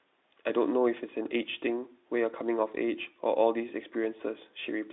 I don't know if it's an age thing where are coming of age or all these experiences she replied